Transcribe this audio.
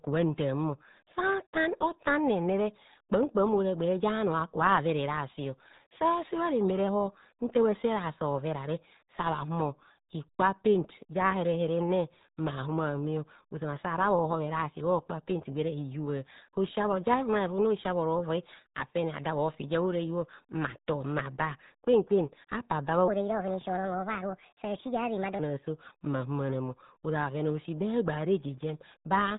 bho ntar mmo. Sa hota nnenere kpam kpam ora egbe ja bhanor aka bha vera evasio, sase bha re me rehor nta bhase erasi overare sa bha humor ikpor a'penti ja here here nne mma humo bhame ozama se hara bho hob era si bha okpor a'penti gwere hiyu bha osiabho ro ja hevuma hevumne osi abhro hovoi ada bho vi ja hora i bho mma tor mma ba kwen kwen apa ba bha horaire bhoven a’ osi oron hovoi aru sasi je ara rema don aso mma namo ora bheven a'osi ba egba reje jem ba.